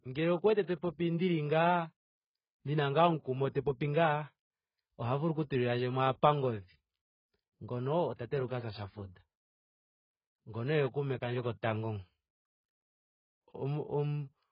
Ngele oku wete te popi ndili ndina ngaa omukumo te popi ngaa. oha vulu ashike oku tulilandjemo pangodhi. Ngono o tate lukas shafuda. Ngono oye kuume kandje gotango ngo. Omu-